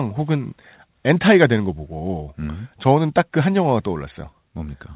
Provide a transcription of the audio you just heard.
혹은 엔타이가 되는 거 보고 음. 저는 딱 그 한 영화가 떠올랐어요. 뭡니까?